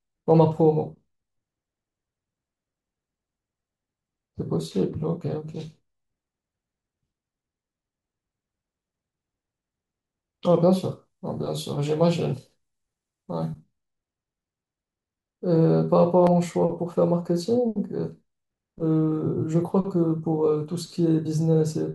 dans ma promo. C'est possible, ok, ok. Ah, bien sûr, Ah, bien sûr, j'imagine. Ouais. Euh, par rapport à mon choix pour faire marketing, euh, je crois que pour euh, tout ce qui est business et